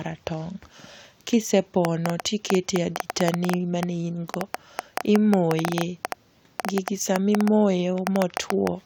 maratong'. Kisepono tiketi e adita ni mane in go, imoye. Gigi sama imoyo motwo